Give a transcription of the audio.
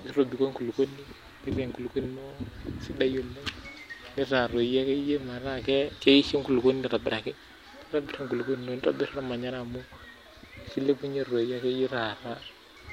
kitobikoo enkulupuoni enepu enkulupuoni eno aisidai oleng nitaa metaa keisho enkulupuoni aitobiraki nitaa enkulupuoni nitabor ormanyanyara amu kilepunye doi akeyie taata